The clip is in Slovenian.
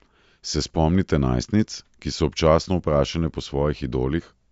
Se spomnite najstnic, ki so občasno vprašane po svojih idolih?